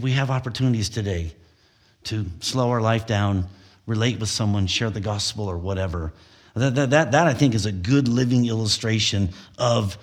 we have opportunities today to slow our life down, relate with someone, share the gospel, or whatever. That, that, that, that I think is a good living illustration of